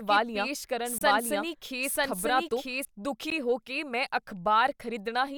ਕੇ ਪੇਸ਼ ਕਰਨ ਵਾਲੀਆਂ ਸਨਸਨੀਖੇਜ਼ ਖ਼ਬਰਾਂ ਤੋਂ ਦੁਖੀ ਹੋ ਕੇ ਮੈਂ ਅਖ਼ਬਾਰ ਖ਼ਰੀਦਣਾ ਹੀ